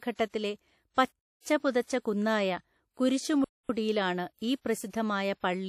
പശ്ചിമഘട്ടത്തിലെ പച്ചപുതച്ച കുന്നായ കുരിശുമുടിയിലാണ് ഈ പ്രസിദ്ധമായ പള്ളി